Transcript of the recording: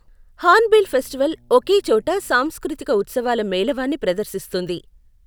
Hornbill festival ఒకే చోట సాంస్కృతిక ఉత్సవాల మేళవాన్ని ప్రదర్శిస్తుంది.